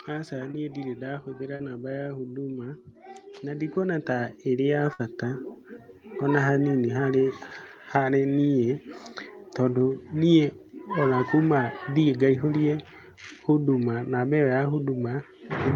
Aca niĩ ndirĩ ndahũthĩra namba ya huduma na ndikuona ta ĩrĩ ya bata o na hanini harĩ niĩ tondũ niĩ ona kuma thiĩ ngaihũrie huduma, namba ĩyo ya huduma,